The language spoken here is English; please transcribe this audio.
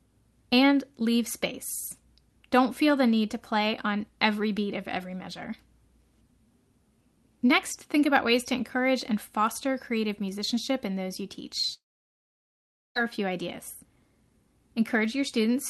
And leave space. Don't feel the need to play on every beat of every measure. Next, think about ways to encourage and foster creative musicianship in those you teach. are a few ideas. Encourage your students